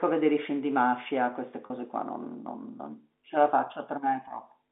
a vedere i film di mafia, queste cose qua, non, non- non ce la faccio, per me è troppo.